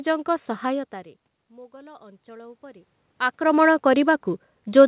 ସହାୟତାରେ ମୋଗଲ ଅଞ୍ଚଳ ଉପରେ ଆକ୍ରମଣ କରିବାକୁ